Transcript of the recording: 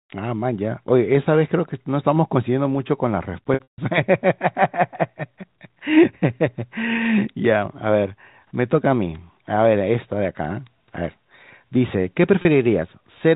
Ah, man, ya. Oye, esta vez creo que no estamos coincidiendo mucho con las respuestas. Ya, a ver, me toca a mí. A ver, esta de acá. A ver, dice, ¿qué preferirías? ¿Ser